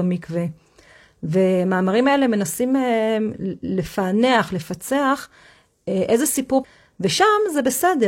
במקווה. ומאמרים האלה מנסים לפענח, לפצח, איזה סיפור ושם זה בסדר,